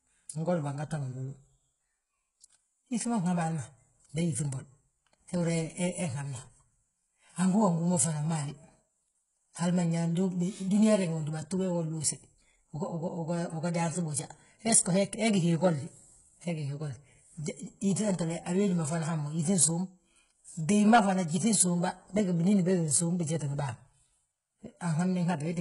ngoli bà ngette ngi nduulu wi. Yíŧi ma nŋab hal njan yíŧi mbol, he húri yaa he habna. Angúwagu ma fana hamma wi, hali ma nyaa ndi dúniyaa wo riŋi daatu wee wi nluusi, uga daanŧi boja, hégí hii golide he gí hii gole, awéli ma fana hamma wi, gyíŧi suum, gdiib ma fana gyíŧi gsuumaba, bége ngi binín bége nsuum bijédi gbah, anhabni habe wee